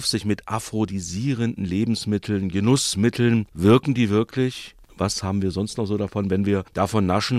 sich mit aphrodisierenden Lebensmitteln, Genussmitteln? Wirken die wirklich? was haben wir sonst noch so davon, wenn wir davon naschen?